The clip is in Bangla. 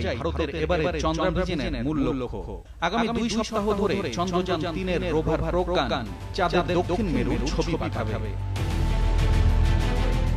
খোঁজাই ভারতের এবারের চন্দ্রাভিযানের মূল লক্ষ্য আগামী দুই সপ্তাহ ধরে চন্দ্রযান তিনের রোভার প্রজ্ঞান চাঁদের দক্ষিণ মেরুর ছবি পাঠাবে